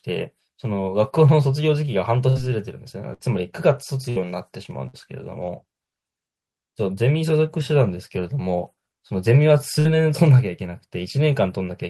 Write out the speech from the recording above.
て、その、学校の卒業時期が半年ずれてるんですね。つまり、9月卒業になってしまうんですけれども、ちょ、ゼミ所属してたんですけれども、そのゼミは数年取んなきゃいけなくて、1年間取んなきゃい